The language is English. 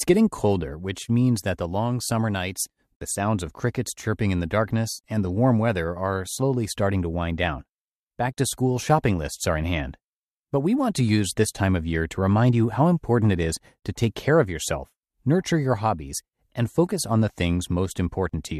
getting colder, which means that the long summer nights, the sounds of crickets chirping in the darkness, and the warm weather are slowly starting to wind down. Back to school shopping lists are in hand. But we want to use this time of year to remind you how important it is to take care of yourself, nurture your hobbies, and focus on the things most important to